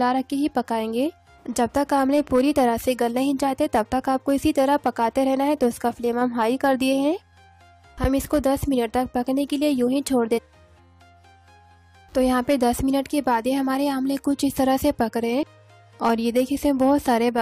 खुला रख के ही पकाएंगे जब तक आंवले पूरी तरह से गल नहीं जाते तब तक आपको इसी तरह पकाते रहना है तो इसका फ्लेम हम हाई कर दिए हैं हम इसको 10 मिनट तक पकने के लिए यूं ही छोड़ देते तो यहाँ पे 10 मिनट के बाद ही हमारे आमले कुछ इस तरह से पक रहे हैं और ये देखिए इसमें बहुत सारे